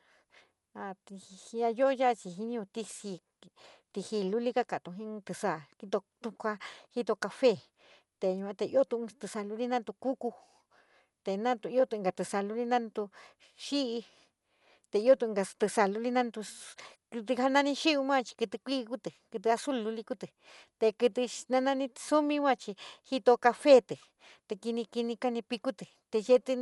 A tiji ja io ya´a jinio tíjii, íjii luli ka katu ji in tisaa jiio jito café te yua, iotu in tisaa luli natu kuku, te natu io tu tisaa luli nanitu xii, te iotu inka tísaa luli nanitu kítí nani xi´i yuachi kítí kui kuutí, kítí azul luli kutí te kítí nanani suni yuachi jito café te kini, kini kani pikutí yeetí,